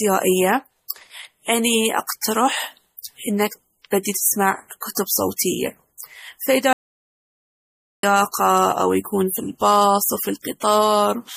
فيزيائية، أني اقترح انك تبدي تسمع كتب صوتية. فإذا سياقة او يكون في الباص او في القطار